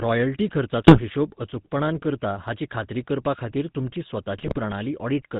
Royalty खर्चाचो हिशोब अचूकपणान करता हाची खात्री करपा खातीर तुमची स्वताची प्रणाली ऑडिट करात.